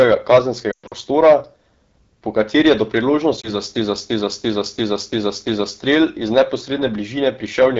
kazenskega prostora, po kateri je do priložnosti za strel iz neposredne bližine prišel